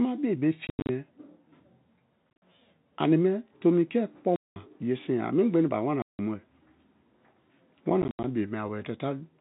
bii fiye anime tomi ke kpoma yesinya mingba eneba ka ani wana fom-e̠ wana bi̠i̠ atari-tari